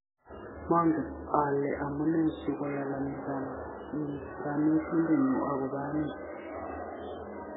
"Manget ale amune sikolalamikani Kanetindet nyu agobo ane